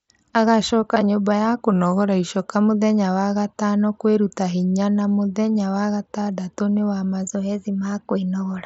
Agacoka nyũmba ya kũnogora icoka muthenya wa gatano kwĩruta hinya na mũthenya wa gatandatũ ni wa mazoezi ma kwĩnogora